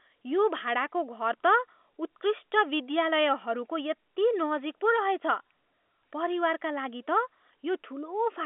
यो भाडाको घर त उत्कृष्ट विद्यालयहरूको यति नजिक पो रहेछ। परिवारका लागि त यो ठुलो